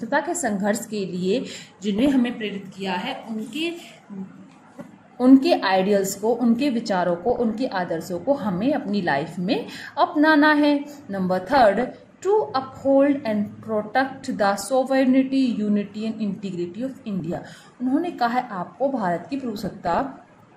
के संघर्ष के लिए जिन्हें हमें प्रेरित किया है उनके उनके आइडियल्स को उनके विचारों को उनके आदर्शों को हमें अपनी लाइफ में अपनाना है number third to uphold and protect the sovereignty unity and integrity of India उन्होंने कहा है आपको भारत की प्रभुसत्ता